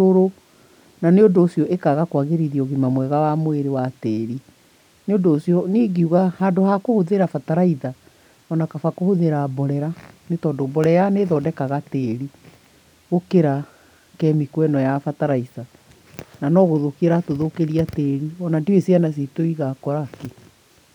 ũrũrũ, na nĩũndũ ũcio ĩkaga kwagĩria ũgima mwega wa mwĩrĩ wa tĩrĩ. Nĩũndũ ũcio, niĩ ingiuga handũ ha kũhũthĩra bataraitha ona kaba kũhũthĩra borera nĩtondũ borera nĩ ĩthondekaga tĩrĩ gũkĩra kĩmĩko ĩno ya bataraitha na no gũthũkia ĩratũthũkĩria tĩri ona ndiũi ciana citũ igakora kĩ.